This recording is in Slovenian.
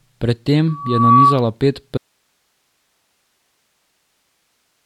Pred tem je nanizala pet